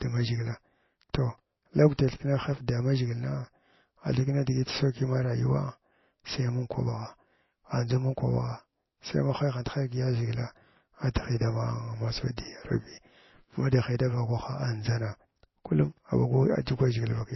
dadadamaʒhilna athikna digit na saki na rayuwa sai mung kwɓagh andʒu mung kwaɓagha sai ma haighant haigh ʒhgila a dighii dama dama sandiyirubi ma dighii da vakwaha a andʒana kullum a ba ɓagn adʒugwn ʒhigila vak